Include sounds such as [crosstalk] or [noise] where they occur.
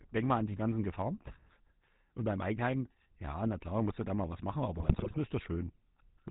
denk mal an die ganzen Gefahren. [laughs] Und beim Eigenheim, ja, na klar, musst du da mal was machen, aber ansonsten ist das schön. So